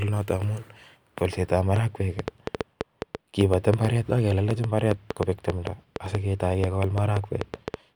nyalunat amu golsetab marakwek kibati mbaret agelelech mbaret kobek tumdo asigetai gegol marakwek